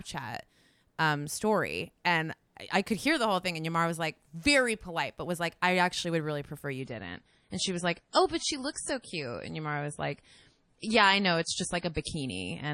Snapchat um, story?" And I-, I could hear the whole thing, and Yamar was like very polite, but was like, "I actually would really prefer you didn't." And she was like, "Oh, but she looks so cute." And Yamara was like, "Yeah, I know. It's just like a bikini, and